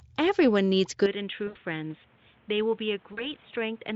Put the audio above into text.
everyone needs good and true friends. They will be a great strength and